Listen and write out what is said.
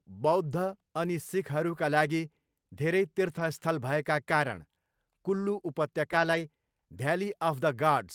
बौद्ध अनि सिखहरूका लागि धेरै तीर्थस्थल भएका कारण कुल्लू उपत्यकालाई 'भ्याली अफ द गॉड्स'